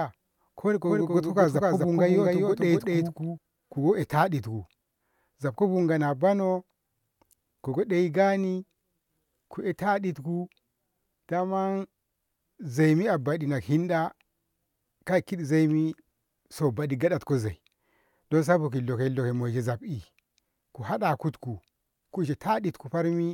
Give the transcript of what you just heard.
ko kogo gatko ga zatko bunga yoto ko daito ko eh taɗitku zatko bunga na bono kudait zani ku eh taditku daman zaini abani hinɗa kai kitzaini sobaɗi gaɗanko zoi dan sabo lokalo moishe zabbi ki haditku ku ishe taditku farmi